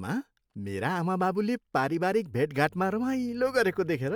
मेरा आमाबाबुले पारिवारिक भेटघाटमा रमाइलो गरेको देखेर